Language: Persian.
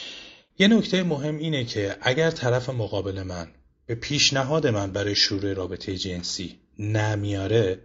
یه نکته مهم اینه که اگر طرف مقابل من به پیشنهاد من برای شروع رابطه جنسی نمیاره